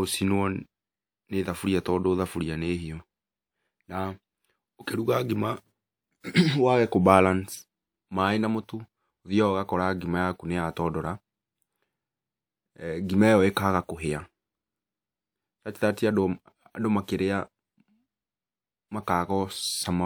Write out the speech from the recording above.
ũcinwo nĩ thabũria tondũ thabũria nĩ hiũ. Na ũkĩruga ngima wage kũ balance maĩ na mũtu ũthiaga ũgakora ngima yaku nĩyatondora. Ngima ĩyo ĩkaga kũhĩa. Andũ makĩrĩa makaga cama